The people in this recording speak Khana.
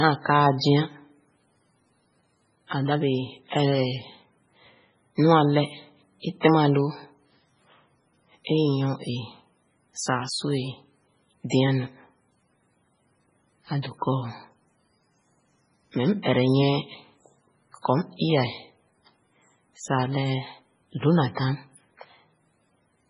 ānaa kāā zia, adābe ere nu alɛ é temaloo é inyor-éé sah ā su’e de’a nu. Ā dōō kɔ meh m’ere nyie kɔ m’ i-a’e sah alɛ lu na dam.